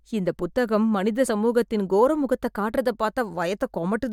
இந்த புத்தகம் மனிதச்சமூகத்தின் கோர மொகத்த காட்ற பாத்தா வயத்த கொமட்டுது